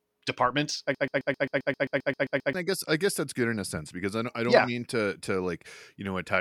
department i i guess i guess that's good in a sense because i don't, I don't yeah. mean to to like you know attach